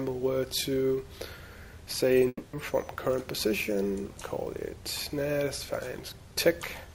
were to say from current position, call it NAS, finds tick,